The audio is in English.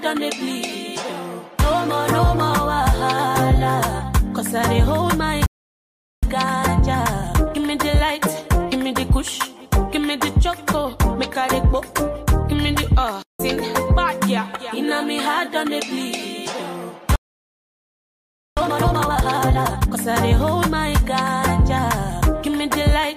on the beat. Cause I hold my ganja Give me the